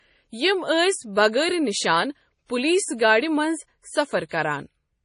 یِم ٲسۍ بغٲرِ نِشان پُلیٖس گاڑِ منٛز سفر کَران۔